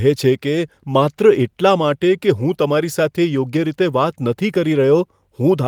કહે છે કે, માત્ર એટલા માટે કે હું તમારી સાથે યોગ્ય રીતે વાત નથી કરી રહ્યો, હું